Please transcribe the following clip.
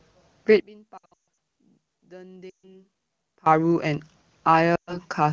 Red Bean Bao Dendeng Paru and Air